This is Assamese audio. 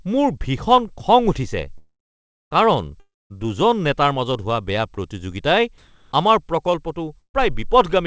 মোৰ ভীষণ খং উঠিছে কাৰণ দুজন নেতাৰ মাজত হোৱা বেয়া প্ৰতিযোগিতাই আমাৰ প্ৰকল্পটো প্ৰায় বিপথগামী